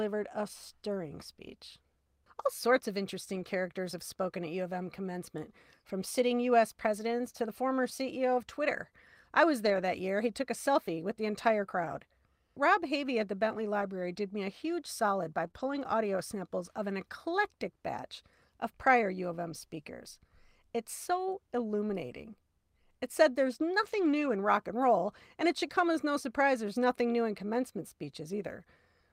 delivered a stirring speech. All sorts of interesting characters have spoken at U of M commencement, from sitting U.S. presidents to the former CEO of Twitter. I was there that year. He took a selfie with the entire crowd. Rob Havey at the Bentley Library did me a huge solid by pulling audio samples of an eclectic batch of prior U of M speakers. It's so illuminating it said there's nothing new in rock and roll, and it should come as no surprise there's nothing new in commencement speeches either.